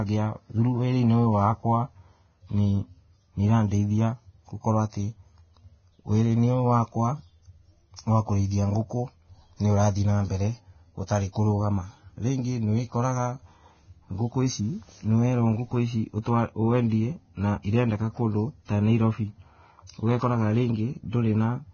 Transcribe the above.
wiraina oyo wakwa niradeithia gukorwa ati wira inay oyo wakwa kuraithia ngoko niurathia na mbele utarikorogoma rangay niukoraga ngoko isi niwerwa wendie kondo ta ngira wikoraga rangay nduri na.